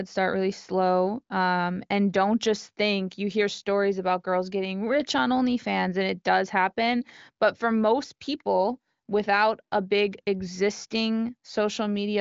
start really slow. Um, and don't just think you hear stories about girls getting rich on OnlyFans, and it does happen. But for most people, without a big existing social media